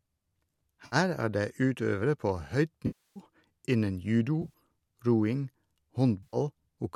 - Her er det utøvere på høyt innen judo, roing, håndball og